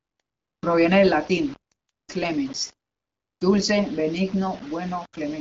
Proviene del latín "clemens", "dulce, benigno, bueno, clemente".